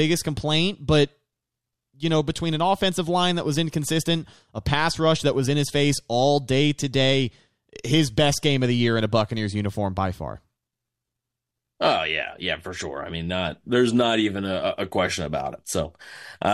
biggest complaint. But, you know, between an offensive line that was inconsistent, a pass rush that was in his face all day today, his best game of the year in a Buccaneers uniform by far. Oh yeah, yeah, for sure. I mean, not there's not even a, a question about it. So,